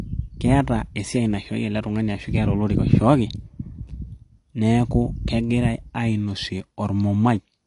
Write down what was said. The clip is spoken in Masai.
keeta esiai naishooki ele tung'ani ashu keeta olorika oishooki neeku kegirae ainosie ormumai